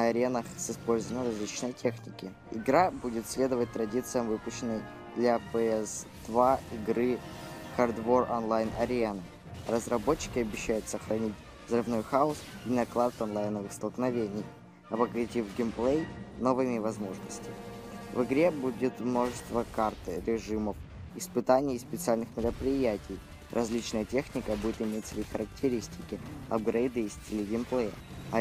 аренах с использованием различной техники. Игра будет следовать традициям выпущенной для PS2 игры Hard War Online Arena. Разработчики обещают сохранить взрывной хаос и наклад онлайновых столкновений, обогатив геймплей новыми возможностями. В игре будет множество карт, режимов, испытаний и специальных мероприятий. Различная техника будет иметь свои характеристики, апгрейды и стили геймплея, а